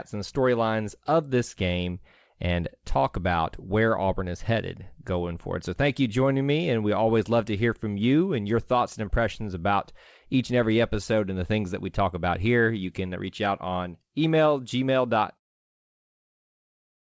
and the storylines of this game and talk about where Auburn is headed going forward. So thank you joining me and we always love to hear from you and your thoughts and impressions about each and every episode and the things that we talk about here. You can reach out on email, gmail. Uh, e2cnetwork at gmail.com